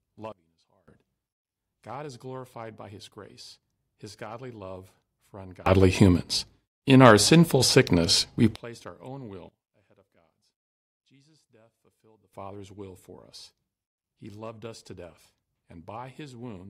loving is hard. God is glorified by his grace, his godly love for ungodly humans. In our sinful sickness, we placed our own will ahead of God's. Jesus' death fulfilled the Father's will for us. He loved us to death, and by his wounds